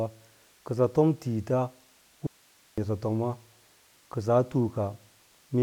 kɚ ngɚ tom tiita u mee sɚ tomwà, ko saa tuuka mee